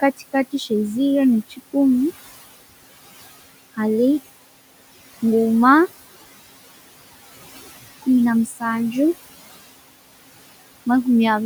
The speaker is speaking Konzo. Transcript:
ahakathi kathi syezero nekyikumi hali nguma, kumi na musangyu, makumi